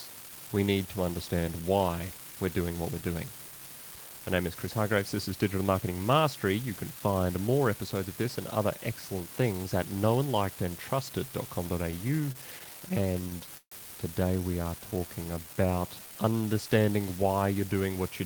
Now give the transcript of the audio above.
we need to understand why we're doing what we're doing. My name is Chris Hargraves. This is Digital Marketing Mastery. You can find more episodes of this and other excellent things at knownlikedandtrusted.com.au and Today, we are talking about understanding why you're doing what you're